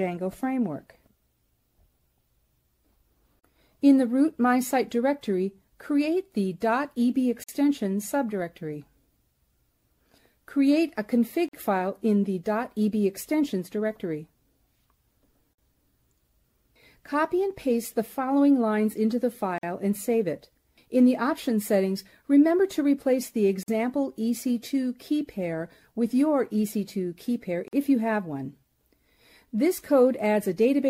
Django framework. In the root MySite directory, create the .eb extension subdirectory. Create a config file in the .ebextensions extensions directory. Copy and paste the following lines into the file and save it. In the option settings, remember to replace the example EC2 key pair with your EC2 key pair if you have one. This code adds a database